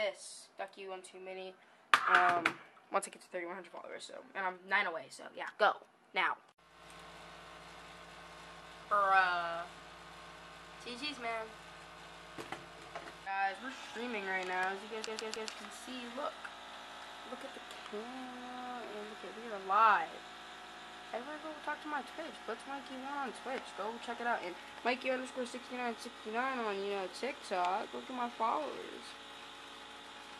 this Ducky One Two Mini um, once I get to 3,100 followers. So, And I'm 9 away, so yeah, go. Now. man. Guys, we're streaming right now. As you guys can see, look. Look at the camera. And look at, we are live. Everyone go talk to my Twitch. Blitz Mikey1 on Twitch. Go check it out. And Mikey underscore 6969 on, you know, TikTok. Look at my followers.